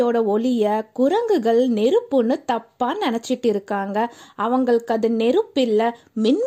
ஒளிய குரங்குகள் நெருப்புன்னு தப்பா நினச்சிட்டு இருக்காங்க அவங்களுக்கு அது நெருப்பில்லை மின்மினி